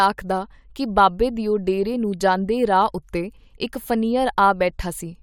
ਆਖਦਾ ਕੀ ਬਾਬੇ ਦਿਓ ਡੇਰੇ ਨੂੰ ਜਾਂਦੇ ਰਾਹ ਉੱਤੇ ਇੱਕ ਫਨੀਅਰ ਆ ਬੈਠਾ ਸੀ.